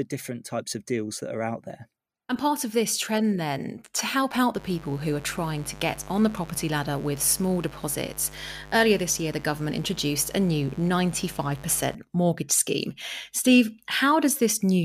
different types of deals that are out there and part of this trend, then, to help out the people who are trying to get on the property ladder with small deposits. Earlier this year, the government introduced a new 95% mortgage scheme. Steve, how does this new